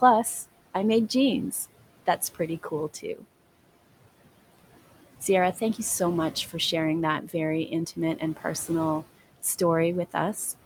Plus, I made jeans. That's pretty cool too. Sierra, thank you so much for sharing that very intimate and personal story with us.